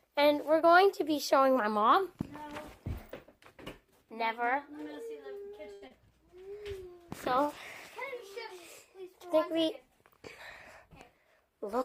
And we're going to be showing my mom. No. Never. I'm gonna see the kitchen. So, think we... Look